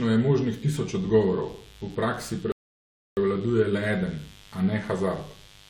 je možnih tisoč odgovorov, v praksi prevladuje le eden, a ne Hazard.